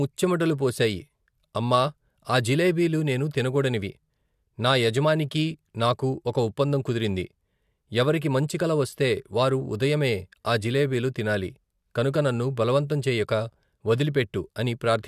ముచ్చెమటలు పోశాయి, అమ్మా, ఆ జిలేబీలు నేను తినగూడనివి, నా యజమానికీ, నాకూ, ఒక ఒప్పందం కుదిరింది, ఎవరికి మంచి కల వస్తే, వారు ఉదయమే, ఆ జిలేబీలు తినాలి, కనుక, నన్ను బలవంతం చేయక, వదిలిపెట్టు అని